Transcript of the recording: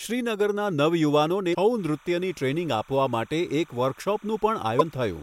શ્રીનગરના નવયુવાનોને છઉ નૃત્યની ટ્રેનિંગ આપવા માટે એક વર્કશોપનું પણ આયોજન થયું.